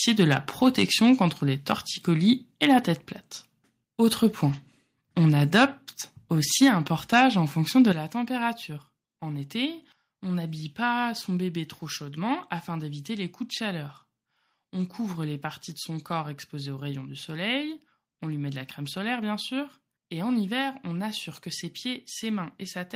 de la protection contre les torticolis et la tête plate. Autre point, on adopte aussi un portage en fonction de la température. En été, on n'habille pas son bébé trop chaudement afin d'éviter les coups de chaleur. On couvre les parties de son corps exposées aux rayons du soleil, on lui met de la crème solaire bien sûr, et en hiver, on assure que ses pieds, ses mains et sa